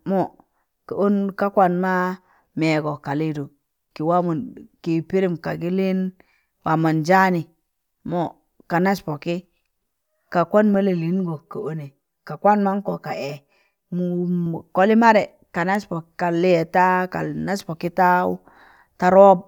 mọ ka kwan ma mẹẹgọ ka lịịdịị kị wamọn ɗị kị pịdịm kaagị lịịn wamọnnjanị mọ ka nas pọkị ta